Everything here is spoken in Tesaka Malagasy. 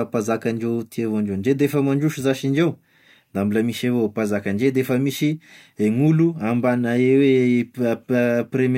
faha-mpanzakandreo ty avao indreo, ndre defa mandroso zash indreo, da mbola misy avao mpanzaka, ndre defa misy de gn'olo ambany a e, hoe pa a- premier